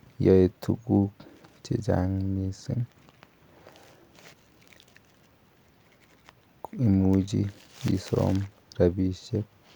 yaeitukuk chechang mising. imuchi isom rapishek